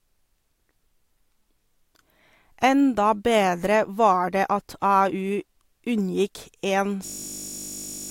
Enda bedre var det at AU unngikk en